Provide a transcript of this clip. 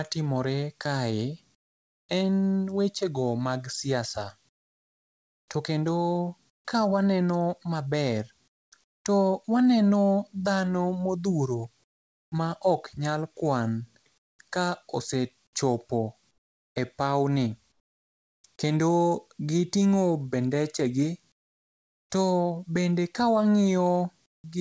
matimore kae, en wechego mag siasa. To kendo kawaneno maber, to waneno dhano modhuro ma oknyal kuan, ka osechopo e pau ni. Kendo giting'o bendechegi. To bende kawang'iyogi